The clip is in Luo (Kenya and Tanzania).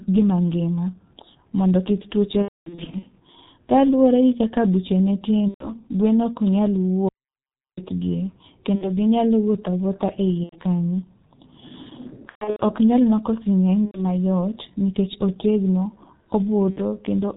gi mangima mondo kik tuoche landre. Kaluwore gi kaka buchene tindo, gwen oknyal wuok kumoketgiye kendo ginyalo wuotho awuotha e iye kanyo. Kal oknyal makomsing'enge mayot nikech otegno, obudho kendo